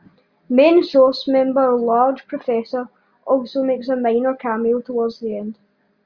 Main Source member Large Professor also makes a minor cameo towards the end.